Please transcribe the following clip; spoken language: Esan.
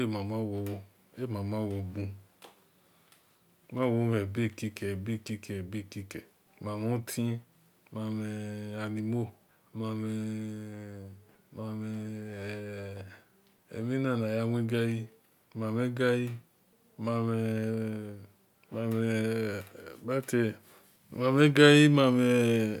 ema-mo bho bun ma wo mhe bekeke-ba-ke-ke ma mhon tie mameh alimo ma maihe emhina na gha win gai ma mhe gai ma mhe